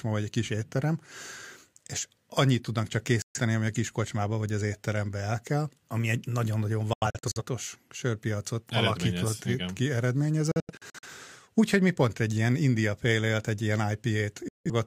vagy egy kis étterem, és annyit tudnak csak készíteni, ami a kis kocsmába vagy az étterembe el kell, ami egy nagyon-nagyon változatos sörpiacot alakított igen. ki, eredményezett. Úgyhogy mi pont egy ilyen India pale egy ilyen IPA-t iszogatunk,